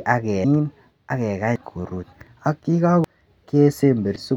ak kemin ak kekany korur, ak yekokorut kosemberchi